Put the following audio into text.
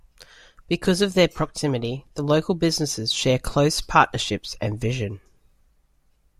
Because of their proximity, the local businesses share close partnerships and vision.